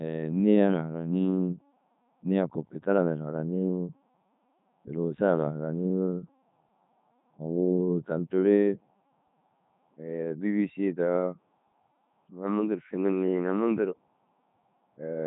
niya na haranii niya kopitalaa na haranii luusa na haranii. Agu tani toorei bîbisii daa ina mundu ru finir ni ina mundu ru